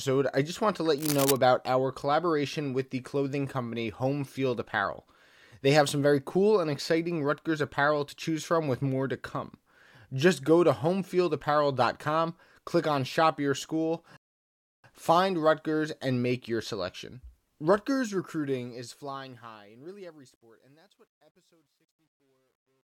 episode, I just want to let you know about our collaboration with the clothing company Home Field Apparel. They have some very cool and exciting Rutgers apparel to choose from with more to come. Just go to homefieldapparel.com, click on Shop Your School, find Rutgers, and make your selection. Rutgers recruiting is flying high in really every sport, and that's what episode 64 will be